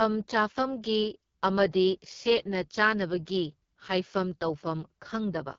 ꯆꯥꯐꯝꯒꯤ ꯑꯃꯗꯤ ꯁꯦꯠꯅ ꯆꯥꯅꯕꯒꯤ ꯍꯥꯏꯐꯝ ꯇꯧꯐꯝ ꯈꯪꯗꯕ꯫